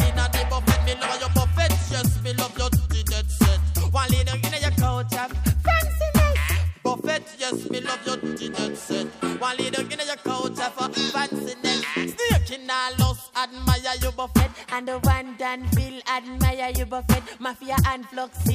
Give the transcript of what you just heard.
nah lost, admire you buffet. And the one Danville, admire you buffet. Mafia and Fluxy